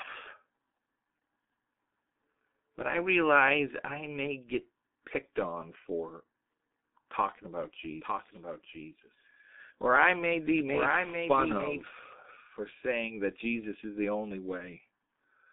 when I realize I may get picked on for talking about Jesus. Or I may be made fun of for saying that Jesus is the only way.